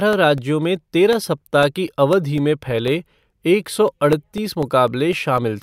राज्यों में तेरह सप्ताह की अवधि में फैले एक सौ अड़तीस मुक़ाबले शामिल